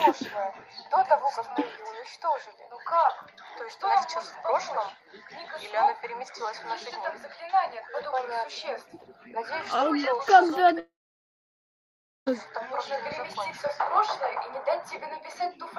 прошлое. До того, как мы его уничтожили. Ну как? То есть она сейчас в прошлом? Или она переместилась в наши дни? Заклинание от ну, подобных существ. Надеюсь, а что... А когда на что там можно переместиться в прошлое и не тебе написать ту